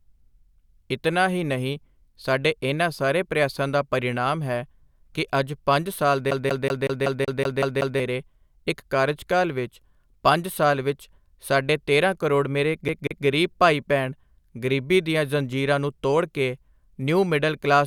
ਇਤਨਾ ਹੀ ਨਹੀਂ, ਸਾਡੇ ਇਨ੍ਹਾਂ ਸਾਰੇ ਪ੍ਰਯਾਸਾਂ ਦਾ ਪਰਿਣਾਮ ਹੈ ਕਿ ਅੱਜ ਪੰਜ ਸਾਲ ਦੇ ਮੇਰੇ ਇੱਕ ਕਾਰਜਕਾਲ ਵਿੱਚ, ਪੰਜ ਸਾਲ ਵਿੱਚ ਸਾਢੇ ਤੇਰਾਂ ਕਰੋੜ ਮੇਰੇ ਗ਼ਰੀਬ ਭਾਈ ਭੈਣ ਗ਼ਰੀਬੀ ਦੀਆਂ ਜ਼ੰਜੀਰਾਂ ਨੂੰ ਤੋੜ ਕੇ ਨਿਊ ਮਿਡਲ ਕਲਾਸ